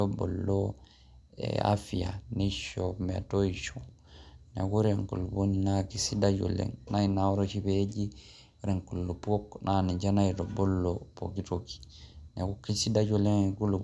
inkaitubulu afya, nisho metoisho neeku ore enkulukuoni naa kesidai oleng'